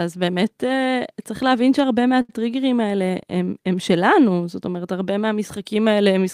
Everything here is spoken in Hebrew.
אז באמת אה, צריך להבין שהרבה מהטריגרים האלה הם, הם שלנו, זאת אומרת, הרבה מהמשחקים האלה הם